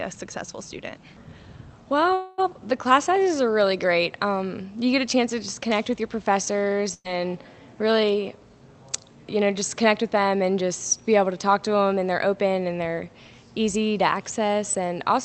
a successful student. Well, the class sizes are really great. Um, you get a chance to just connect with your professors and really, you know, just connect with them and just be able to talk to them and they're open and they're, easy to access. And also,